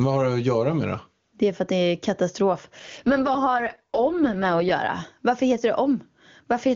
vad har det att göra med då? Det är för att det är katastrof. Men vad har om med att göra? Varför heter det om? Varför